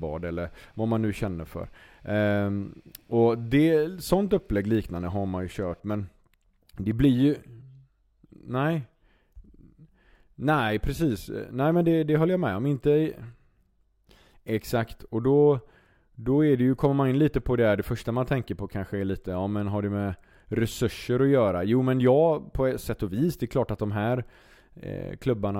eller vad man nu känner för. Um, och det, sånt upplägg liknande har man ju kört men det blir ju... Nej, Nej, precis. Nej, men det, det håller jag med om. Inte exakt. Och då, då är det ju, kommer man in lite på det här, det första man tänker på kanske är lite, ja men har det med resurser att göra? Jo men ja, på ett sätt och vis. Det är klart att de här eh, klubbarna